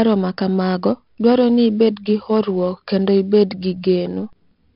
paro ma kamago, dwarore ni ibed gi horuok kendo ibed gi geno.